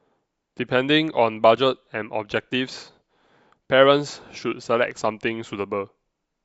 depending on budget and objectives parents should select something suitable